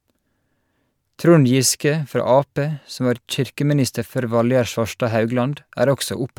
Trond Giske fra Ap, som var kirkeminister før Valgerd Svarstad Haugland, er også